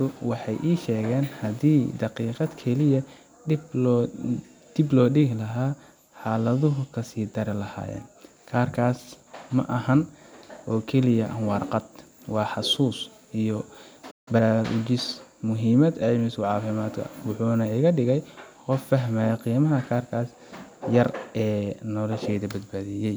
waxay ii sheegeen haddii daqiiqad keliya dib loo dhigi lahaa, xaaladdu way kasii dari lahayen. Kaarkaas hadda ma ahan oo keliya waraaq, waa xasuus igu baraarujisay muhiimadda caymiska caafimaadka wuxuuna iga dhigay qof fahmay qiimaha kaarkaas yar ee nolosha badbaadiyay.